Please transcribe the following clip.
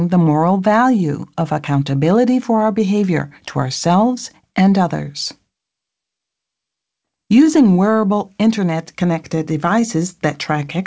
the moral value of accountability for our behavior to ourselves and others. Using wearable internet connected devices that track